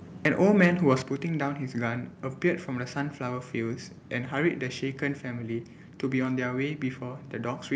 an old man who was putting down his gun appeared from the sunflower fields and hurried the shaken family to be on their way before the dogs